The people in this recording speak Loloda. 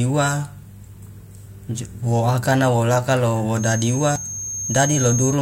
uwa wo akana wolaka lo wo dadi uwa dadi lo duru